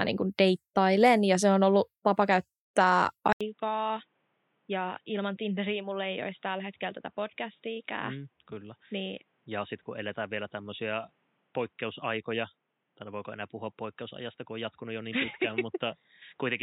mä niinku deittailen ja se on ollut tapa käyttää aikaa. Ja ilman Tinderiä mulle ei olisi tällä hetkellä tätä podcastiikää. Mm, kyllä. Niin. Ja sitten kun eletään vielä tämmöisiä poikkeusaikoja, tai voiko enää puhua poikkeusajasta, kun on jatkunut jo niin pitkään, mutta kuitenkin